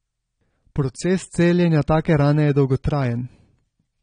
Proces celjenja take rane je dolgotrajen.